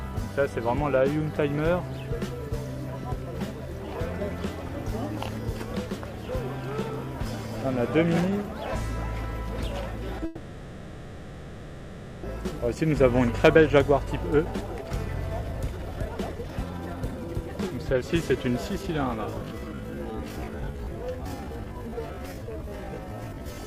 ça c'est vraiment la Young Timer. on a deux mini. ici, nous avons une très belle Jaguar type E. Celle-ci, c'est une 6 cylindres.